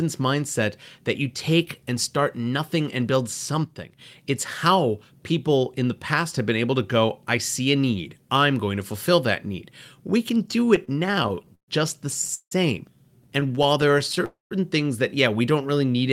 mindset that you take and start nothing and build something. It's how people in the past have been able to go, I see a need. I'm going to fulfill that need. We can do it now just the same. And while there are certain things that, yeah, we don't really need